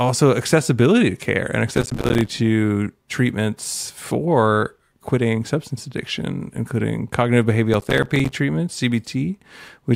also accessibility to care and accessibility to treatments for quitting substance addiction, including cognitive behavioral therapy treatments, CBT,